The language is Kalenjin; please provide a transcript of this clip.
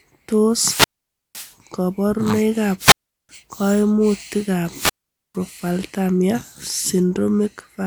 Tos koborunoikab koimutitab Microphthalmia syndromic